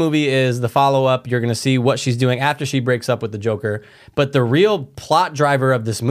movie is the follow up. You're going to see what she's doing after she breaks up with the Joker. But the real plot driver of this